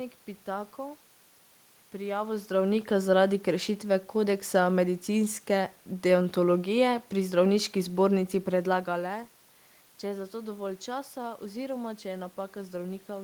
Pitako prijavo zdravnika zaradi kršitve kodeksa medicinske deontologije pri zdravniški zbornici predlaga le, če je zato dovolj časa oziroma če je napaka zdravnika